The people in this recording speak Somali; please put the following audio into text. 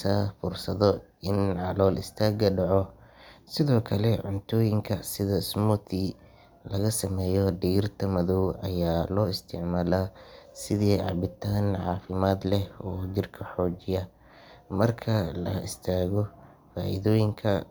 fursada in calool istaag dhaco. Sidoo kale, cuntooyinka sida smoothie laga sameeyo digirta madow ayaa loo isticmaalaa sidii cabitaan caafimaad leh oo jirka xoojiya. Marka laga soo tago faa’iidooyinka